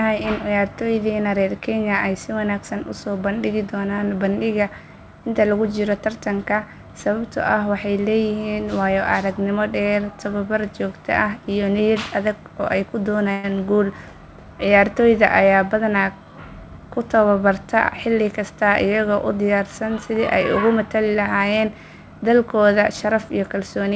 in ciyaartoydeena reer Kenya ay si wanaagsan u soo bandhigi doonaan bandhigga inta lagu jiro tartanka sababtoo ah waxay leeyihiin waayo aragnimo dheer, tababar joogto ah iyo niyad adag oo ay ku doonayaan guul. Ciyaartoyda ayaa badanaa ku tababarta xilli kasta iyagoo u diyaarsan sidii ay ugu matali lahaayeen dalkooda sharaf iyo kalsooni.